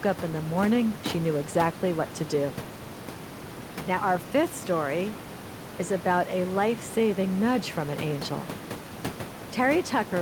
up in the morning, she knew exactly what to do. Now, our fifth story is about a life saving nudge from an angel. Terry Tucker